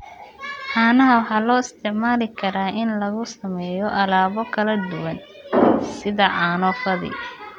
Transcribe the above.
Caanaha waxaa loo isticmaali karaa in lagu sameeyo alaabo kala duwan, sida caano fadhi.